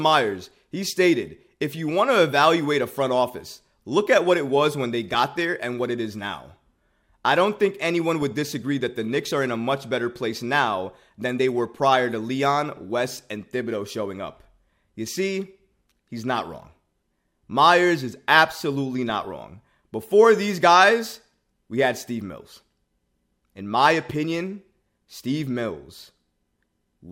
Myers, he stated if you want to evaluate a front office, look at what it was when they got there and what it is now. I don't think anyone would disagree that the Knicks are in a much better place now than they were prior to Leon, Wes, and Thibodeau showing up. You see, he's not wrong. Myers is absolutely not wrong. Before these guys, we had Steve Mills. In my opinion, Steve Mills